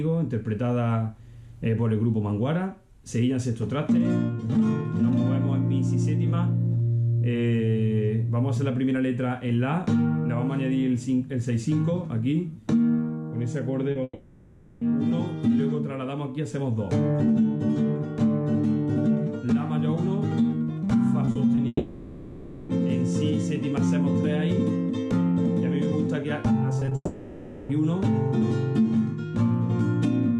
interpretada eh, por el grupo Manguara, Sevilla en sexto traste, nos movemos en mi si séptima, eh, vamos a hacer la primera letra en la, le vamos a añadir el 6-5 aquí, con ese acorde vamos 1 y luego trasladamos aquí hacemos 2. La mayor 1, Fa sostenido en Si séptima hacemos 3 ahí, hacer este aquí uno.